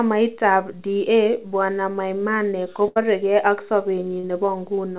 chamit ab DABw Maimene kobarege ak sopenyi nebo nguno